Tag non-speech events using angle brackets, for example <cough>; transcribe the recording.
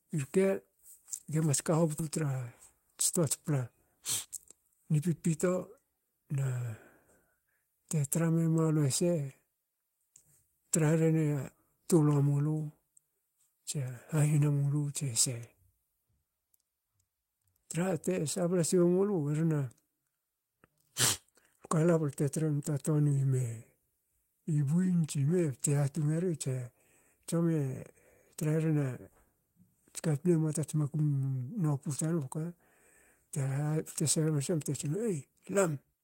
Irke ge mas ka hobton tra toats pla. <noise> Ni pipito na te tra memalu ese tra herene tuluamulu tse hahina mulu tsese traha te sabla sio mulu hrena <noise> lukala balte trenum ta toa nime. I buin tsime bte yatung eri tse tsomi e <hesitation> tra herena katun emua tats makum mun nopu tanen boka bte <unintelligible> bte tsine num,"ei lam